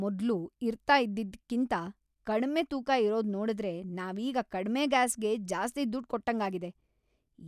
ಮೊದ್ಲು ಇರ್ತಾ ಇದ್ದಿದ್ಕಿಂತ ಕಡ್ಮೆ ತೂಕ ಇರೋದ್‌ ನೋಡುದ್ರೆ ನಾವೀಗ ಕಡ್ಮೆ ಗ್ಯಾಸ್‌ಗೆ ಜಾಸ್ತಿ ದುಡ್ಡ್‌ ಕೊಟ್ಟಂಗಾಗಿದೆ,